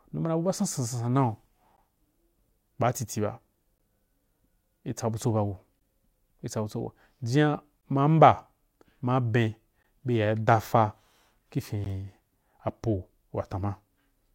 numana buba sansan nau baatitiba, itsabutso baku-itsabutsoba, jina ma mba, ma’aben beyi daka kifini apo watama